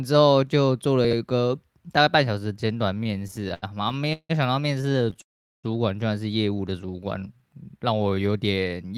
之后就做了一个大概半小时简短面试啊。后没有想到面试的主管居然是业务的主管。让我有点